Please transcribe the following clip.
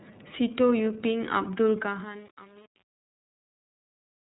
Sitoh Yih Pin Abdul Ghani Hamid and P Govindasamy Pillai